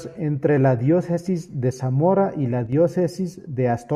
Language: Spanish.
entre la diócesis de Zamora y la diócesis de Astorga.